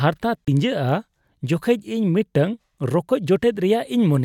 ᱦᱟᱨᱛᱟ ᱛᱤᱧᱡᱟᱹᱜᱼᱟ ᱡᱚᱠᱷᱮᱡ ᱤᱧ ᱢᱤᱫᱴᱟᱝ ᱨᱚᱠᱚᱡ ᱡᱚᱴᱮᱫ ᱨᱮᱭᱟᱜ ᱤᱧ ᱢᱚᱱᱮᱭᱟ